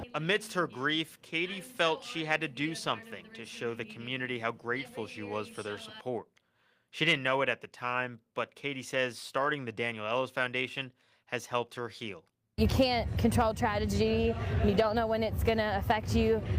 Amidst her grief, Katie felt she had to do something to show the community how grateful she was for their support. She didn't know it at the time, but Katie says starting the Daniel Ellis Foundation has helped her heal. You can't control tragedy. You don't know when it's going to affect you,